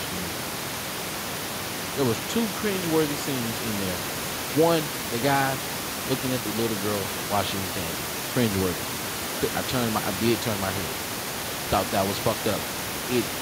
the movie. There was two cringeworthy scenes in there. One, the guy looking at the little girl while she was dancing, cringeworthy. I could, I turned my, I did turn my head. Thought that was fucked up. And